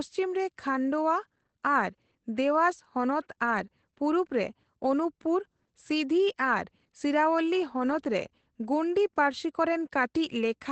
ᱯᱚᱪᱷᱤᱢ ᱨᱮ ᱠᱷᱟᱱᱰᱳᱣᱟ ᱟᱨ ᱫᱮᱣᱟᱥ ᱦᱚᱱᱚᱛ ᱟᱨ ᱯᱩᱨᱩᱵᱽ ᱨᱮ ᱚᱱᱩᱯᱯᱩᱨ, ᱥᱤᱫᱷᱤ ᱟᱨ ᱥᱤᱝᱨᱟᱳᱣᱞᱤ ᱦᱚᱱᱚᱛ ᱨᱮ ᱜᱳᱱᱰᱤ ᱯᱟᱹᱨᱥᱤ ᱠᱚᱨᱮᱱ ᱠᱟᱹᱴᱤᱡ ᱞᱮᱠᱷᱟ